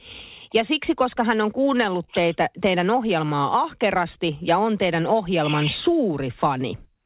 Ja siksi, koska hän on kuunnellut teitä, teidän ohjelmaa ahkerasti ja on teidän ohjelman suuri fani.